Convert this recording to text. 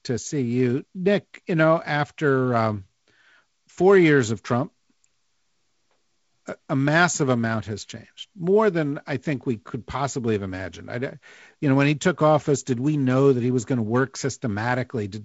to see you. Nick, you know, after um, four years of Trump, a, a, massive amount has changed, more than I think we could possibly have imagined. I, you know, when he took office, did we know that he was going to work systematically to